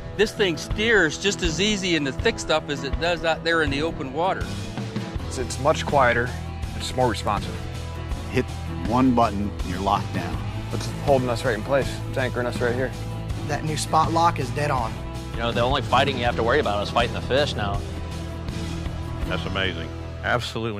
This thing steers just as easy in the thick stuff as it does out there in the open water. It's, much quieter, it's more responsive. Hit one button, you're locked down. It's holding us right in place. It's anchoring us right here. That new spot lock is dead on. You know, the only fighting you have to worry about is fighting the fish now. That's amazing. Absolutely